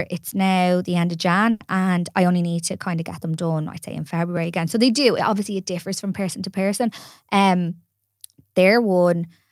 It's now the end of Jan, and I only need to kind of get them done, I'd say, in February again. So they do. Obviously, it differs from person to person. Um, there are one